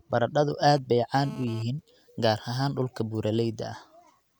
Baradhadu aad bay caan u yihiin, gaar ahaan dhulka buuraleyda ah.